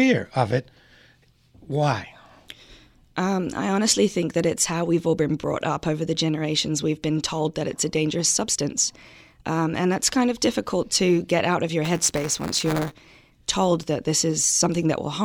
fear of it. Why? Um, I honestly think that it's how we've all been brought up over the generations. We've been told that it's a dangerous substance. Um, and that's kind of difficult to get out of your headspace once you're told that this is something that will